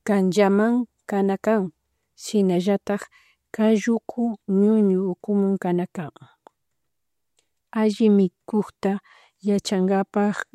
ckanllaman kanakan shinallatak kalluku ñuñu ukumun kanakan, alli mikukta yachankapak